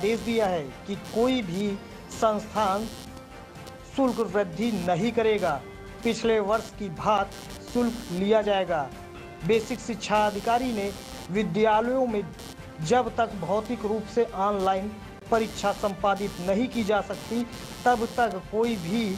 आदेश दिया है कि कोई भी संस्थान शुल्क वृद्धि नहीं करेगा पिछले वर्ष की भात शुल्क लिया जाएगा बेसिक शिक्षा अधिकारी ने विद्यालयों में जब तक भौतिक रूप से ऑनलाइन परीक्षा संपादित नहीं की जा सकती तब तक कोई भी